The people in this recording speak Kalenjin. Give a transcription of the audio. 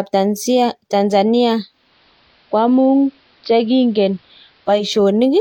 ap tanzania kwamung chengingen paishonik?